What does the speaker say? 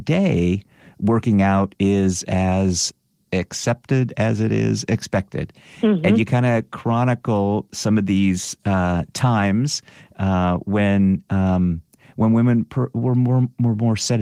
today, working out is as accepted as it is expected, mm-hmm. and you kind of chronicle some of these uh, times uh, when um, when women per, were more were more